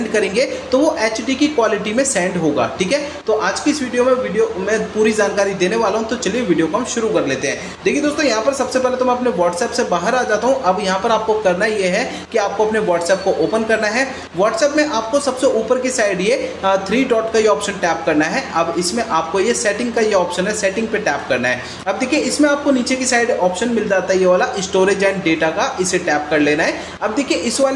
करेंगे तो वो एच की क्वालिटी में सेंड होगा ठीक है तो आज की वीडियो में वीडियो मैं पूरी जानकारी देने वाला हूँ तो चलिए वीडियो को हम शुरू कर लेते हैं देखिए दोस्तों यहाँ पर सबसे पहले तो मैं अपने व्हाट्सएप से बाहर आ जाता हूँ अब यहाँ पर आपको करना यह है कि आपको अपने व्हाट्सएप को ओपन करना है व्हाट्सएप में आपको सबसे ऊपर की साइड ये थ्री डॉट का ये ऑप्शन टैप करना है अब इसमें आपको ये सेटिंग का ये ऑप्शन है सेटिंग पे टैप करना है अब देखिए इसमें आपको नीचे की साइड ऑप्शन मिल जाता है ये वाला स्टोरेज एंड डेटा का इसे टैप कर लेना है अब देखिए इस वाले